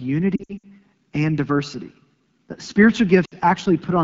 unity and diversity. That spiritual gifts actually put on